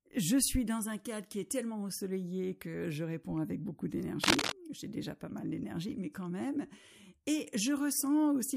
Je suis dans un cadre qui est tellement ensoleillé que je réponds avec beaucoup d'énergie j'ai déjà pas mal d'énergie, mais quand même. Et je ressens aussi